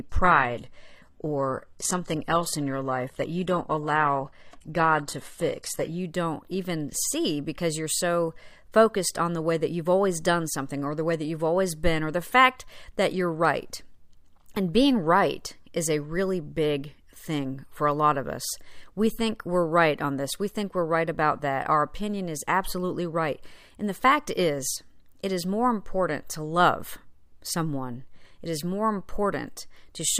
pride? or something else in your life that you don't allow God to fix, that you don't even see because you're so focused on the way that you've always done something or the way that you've always been or the fact that you're right. And being right is a really big thing for a lot of us. We think we're right on this. We think we're right about that. Our opinion is absolutely right. And the fact is, it is more important to love someone it is more important to show